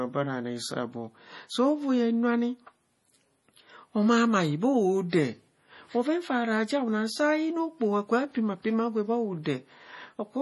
bho ara bhanoo aisoi abho. So voi anu ani. amai mai bho daa bhoven fa ara jao ne sayina okpoho kubha peema peema gwe bha oda okubho,